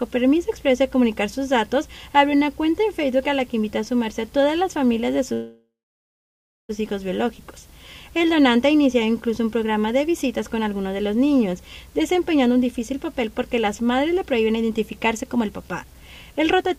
permiso expreso de comunicar sus datos, abrió una cuenta en Facebook a la que invita a sumarse a todas las familias de sus hijos biológicos. El donante inició incluso un programa de visitas con algunos de los niños, desempeñando un difícil papel porque las madres le prohíben identificarse como el papá. El rotativo